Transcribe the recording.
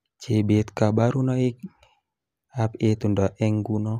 Chebet kabarunoikab itondo eng nguno